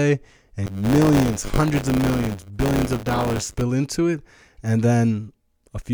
day. And millions, hundreds of millions, billions of dollars spill into it, and then a few